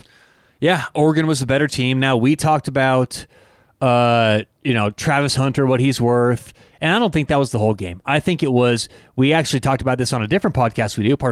yeah, Oregon was the better team. Now we talked about uh, you know, Travis Hunter, what he's worth. And I don't think that was the whole game. I think it was we actually talked about this on a different podcast we do, part